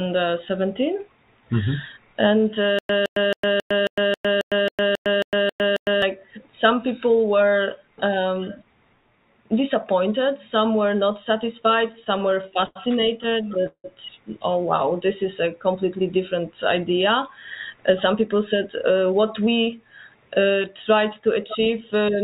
2017, mm -hmm. and uh, Like some people were um, disappointed, some were not satisfied, some were fascinated that, oh wow, this is a completely different idea. Uh, some people said uh, what we uh, tried to achieve um,